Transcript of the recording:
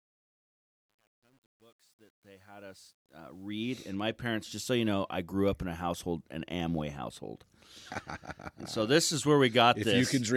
parents they had tons of books that they had us uh, read. And my parents, just so you know, I grew up in a household, an Amway household. and so this is where we got if this. you can